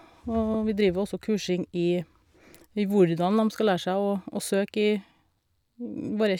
Og vi driver jo også kursing i i hvordan dem skal lære seg å å søke i våre